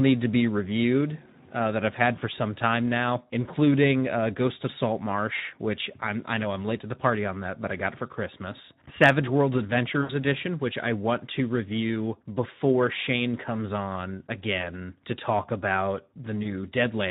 need to be reviewed. Uh, that I've had for some time now, including uh, Ghost of Saltmarsh, which I'm, I know I'm late to the party on that, but I got it for Christmas. Savage World Adventures Edition, which I want to review before Shane comes on again to talk about the new Deadlands